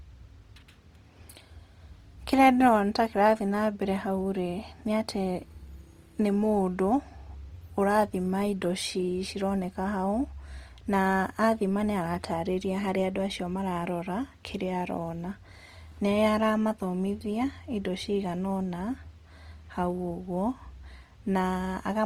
Kĩrĩa ndĩrona ta kĩrathi nambere hau rĩ, nĩatĩ nĩmũndũ, ũrathima indo ici cironeka hau, na athima nĩaratarĩrĩa harĩ andũ acio mararora, kĩrĩa arona. Nĩaramathomithia, indo ciganona, hau ũguo, na